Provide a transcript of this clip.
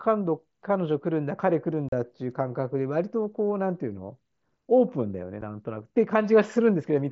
今度、彼女来るんだ、彼来るんだっていう感覚で、割とこう、なんていうのオープンだよね、なんとなく。って感じがするんですけど、見